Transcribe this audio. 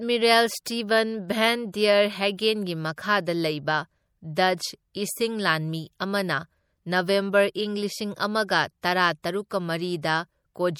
admiral Steven van der ꯍꯦꯒꯦꯟꯒꯤ ꯃꯈꯥꯗ ꯂꯩꯕ ꯗꯆ ꯏꯁꯤꯡ ꯂꯥꯟꯃꯤ ꯑꯃꯅ ꯅꯕꯦꯝꯕꯔ ꯏꯪ ꯂꯤꯁꯤꯡ ꯑꯃꯒ ꯇꯔꯥꯇꯔꯨꯛꯀ ꯃꯔꯤꯗ